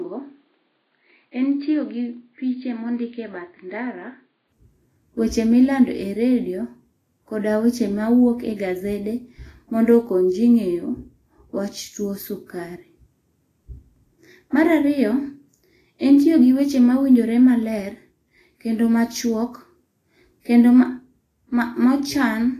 en tiyo gi piche mondik e bath ndara, weche milando e redio koda weche mawuok e gazede mondo okony ji ng'eyo wach tuwo sukari. Mar ariyo, en tiyo gi weche mawinjore maler, kendo machuok kendo mochan